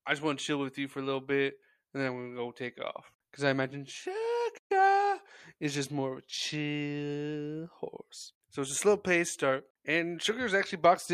I just want to chill with you for a little bit, and then I'm gonna go take off. Cause I imagine Sugar is just more of a chill horse. So it's a slow pace start. And Sugar is actually boxed